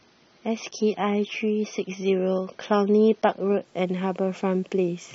S K I three six zero Cluny Park Road and HarbourFront Place